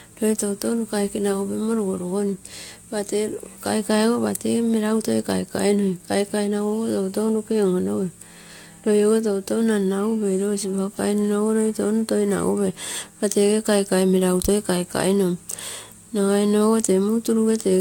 Loi toutou nokaike nagu pimo lugolugo nii, lopate kaikai, kaikai ogo lopate melagu toi kaikai noim. Kaikai nagu ogo toutou noke on-onogem. Loi ogo toutou nannagupei lo sipaka enino ogo loi touno toinagupei, lopa tege kaikai melagu toi kaonom nagaimo ogo tee muturu ge